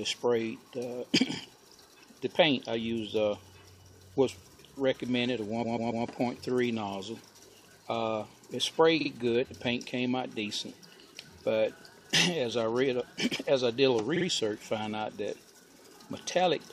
sprayed uh, the paint, I used uh, what's recommended a 1.3 nozzle. Uh, it sprayed good, the paint came out decent, but as I read, as I did a little research, found out that metallic